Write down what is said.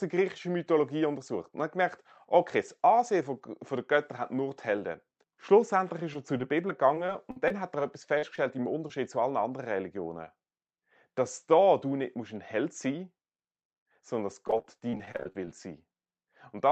griechische Mythologie untersucht und hat gemerkt, okay, das Ansehen der Götter hat nur die Helden. Schlussendlich ist er zu der Bibel gegangen und dann hat er etwas festgestellt im Unterschied zu allen anderen Religionen. Dass da du nicht musst ein Held sein sondern dass Gott dein Held will sein. Und